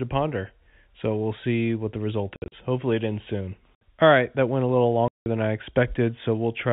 to ponder. So we'll see what the result is. Hopefully, it ends soon. All right, that went a little longer than I expected, so we'll try